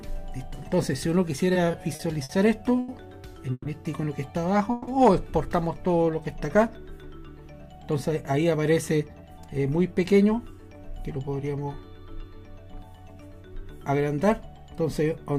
oh, entonces si uno quisiera visualizar esto en este icono que está abajo o exportamos todo lo que está acá entonces ahí aparece eh, muy pequeño que lo podríamos agrandar entonces, donde